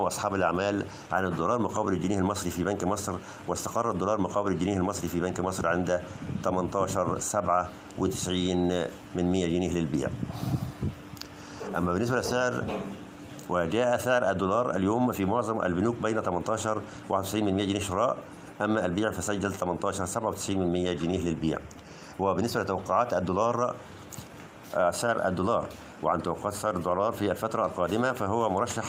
واصحاب الاعمال عن الدولار مقابل الجنيه المصري في بنك مصر واستقر الدولار مقابل الجنيه المصري في بنك مصر عند 18.97% جنيه للبيع. اما بالنسبه لسعر وجاء سعر الدولار اليوم في معظم البنوك بين 18 و91% جنيه شراء أما البيع فسجل 18 97% جنيه للبيع وبالنسبة لتوقعات الدولار آه، سعر الدولار وعن توقعات سعر الدولار في الفترة القادمة فهو مرشح